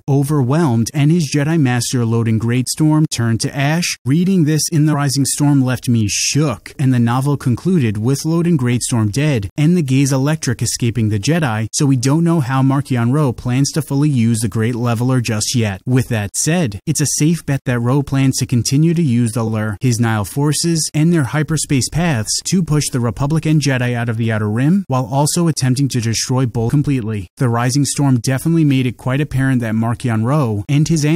overwhelmed, and his Jedi Master Loden Greatstorm turned to ash. Reading this in The Rising Storm left me shook, and the novel concluded with Loden Greatstorm dead and the Gaze Electric escaping the Jedi, so we don't know how Marchion Ro plans to fully use the Great Leveler just yet. With that said, it's a safe bet that Ro plans to continue to use the Leveler, his Nihil forces, and their hyperspace paths to push the Republic and Jedi out of the Outer Rim, while also attempting to destroy both completely. The Rising Rising Storm definitely made it quite apparent that Marchion Ro and his